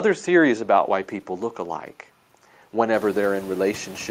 other theories about why people look alike whenever they're in relationship